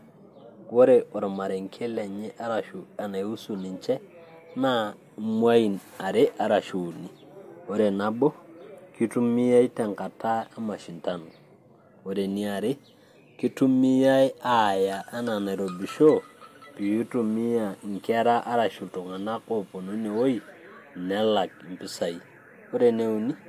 ore ormarenge lenye arashu enaiusu ninche naa imuain are arashu uni nabo kitumiay tenkata e mashindano ore eniare kitumiay aaya enaa nairobi show piitumia inkera arashu iltung'anak ooponu ine woi nelak impisai, ore ene uni